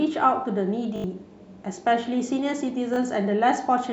out to the needy especially senior citizens and the less fortunate